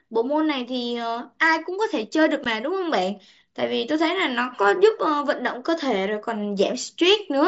Bộ môn này thì ờ, ai cũng có thể chơi được mà đúng không bạn? Tại vì tôi thấy là nó có giúp ờ, vận động cơ thể rồi còn giảm stress nữa.